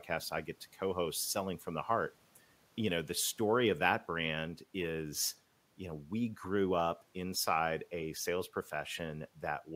podcast i get to co-host selling from the heart you know the story of that brand is you know we grew up inside a sales profession that